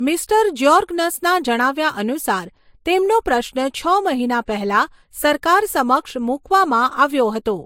Mister જ્યોર્ગનસના જણાવ્યા અનુસાર, તેમનો પ્રશ્ન છ મહિના પહેલા સરકાર સમક્ષ મૂકવામાં આવ્યો હતો.